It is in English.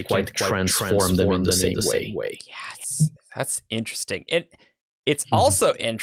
can't quite transform them in the same way yes that's interesting It it's mm-hmm. also